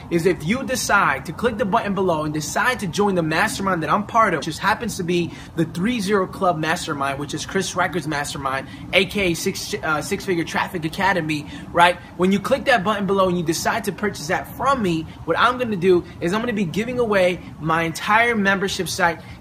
is if you decide to click the button below and decide to join the mastermind that I'm part just happens to be the 3 Zero Club Mastermind, which is Chris Record's Mastermind, aka Six, uh, six Figure Traffic Academy, right? When you click that button below and you decide to purchase that from me, what I'm gonna do is I'm gonna be giving away my entire membership site